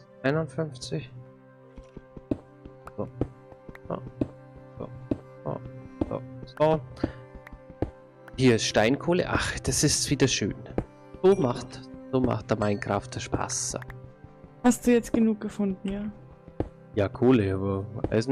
ist 51. So. So. So. Hier ist Steinkohle. Ach, das ist wieder schön. So macht, so macht der Minecraft Spaß. Hast du jetzt genug gefunden, ja? Ja, Kohle, aber